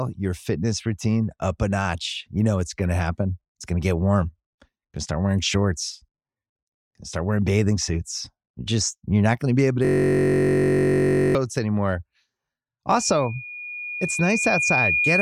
your fitness routine up a notch. You know it's going to happen. It's going to get warm. Going to start wearing shorts. Going to start wearing bathing suits. You're just you're not going to be able to coats anymore. Also, it's nice outside. Get